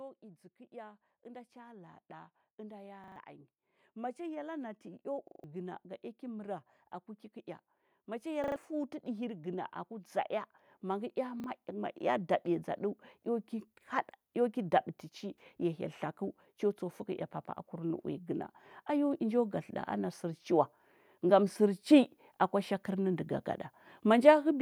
Eo idzə kəea, ənda cha la a ɗa, ənda ya la a nyi. Macha hyella nati, eo uya gəna ga ea ki məra aku ki kəea. Macha hyella fəutə ɗihir gəna aku dza ea, mangə ea ma i ma ea daɓiya dzaɗəu, eo ki haɗa eo ki daɓətə chi, ya hyel tlakəu, cho tso fəkə ea papa akur nə uya gəna. A yo i njo gadlə ɗa ana sər chi wa. Ngam sər chi, akwa shakər nə ndə gagaɗa. Ma nja həbiya